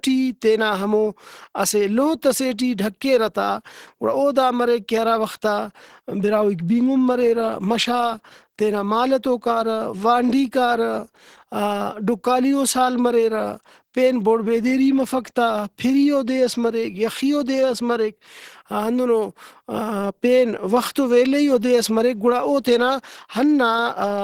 ٹی تینا ہمو اسہ لوت ئسے ڈھکیرہ تا گڑا او دا مریک کہ ہرا وختا براہوئیک بینگُن مریرہ مَش آ تینا مال ئتو کارہ وانڈی کارہ ڈُکالیئو سال مریرہ پین بُڑ بے دیری مفک تا پِریئو دے ئس مریک یخیئو دے ئس مریک ہندنو پین وخت ؤ ویلئیو دے ئس مریک گڑا او تینا ہنا